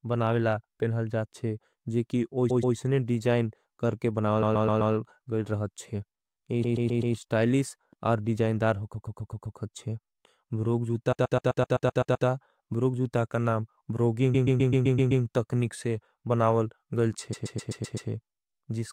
बनावेला। पेन हल जाथ शे जेकि वो इसने डिजाइन करके बनावल गईल। रहत शे ये स्टाइलिष और डिजाइन दार होखत शे ब्रोग जूता। ब्रोग जूता का नाम ब्रोगिंग तकनिक से बनावल गईल शे।